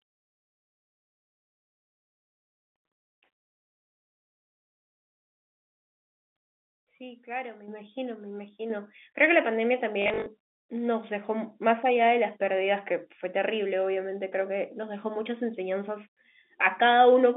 Sí, claro, me imagino, me imagino. Creo que la pandemia también nos dejó, más allá de las pérdidas, que fue terrible, obviamente, creo que nos dejó muchas enseñanzas a cada uno